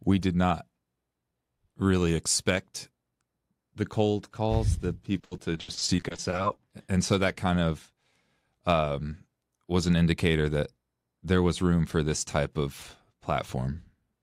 we did not really expect the cold calls, the people to just seek us out, and so that kind of um, was an indicator that there was room for this type of platform.